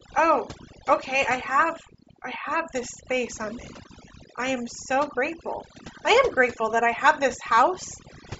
Oh, okay, I have I have this space I'm in. I am so grateful. I am grateful that I have this house